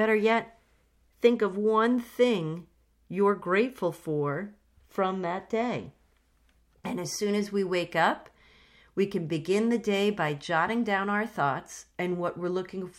better yet, think of one thing you're grateful for from that day. And as soon as we wake up, we can begin the day by jotting down our thoughts and what we're looking